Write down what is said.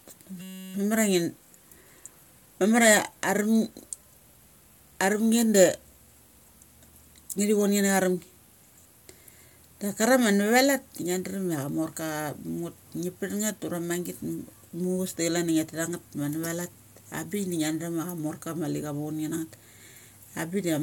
Bes ma maia ngin, mamara arum, arum nge de ngathi vonge na cha aramgi. Da karang ma na va lat da ngia drem ia amorka mungeth ngi pat ngeth ura magit muchus da chalania ngia thangeth ma na va lat ambik da ngia drum ia amorka mali cha mu lunge ua ngeth. Abik da